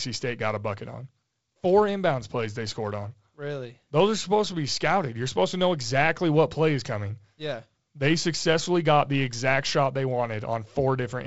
State got a bucket on. Four inbounds plays they scored on. Really? Those are supposed to be scouted. You're supposed to know exactly what play is coming. Yeah. They successfully got the exact shot they wanted on four different